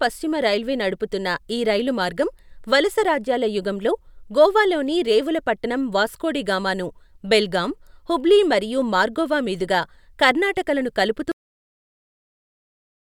పశ్చిమ రైల్వే నడుపుతున్న ఈ రైలు మార్గం వలసరాజ్యాల యుగంలో, గోవాలోని రేవుల పట్టణం వాస్కో డి గామాను బెల్గాం, హుబ్లీ మరియు మార్గోవా మీదుగా కర్ణాటకలను కలుపుతూ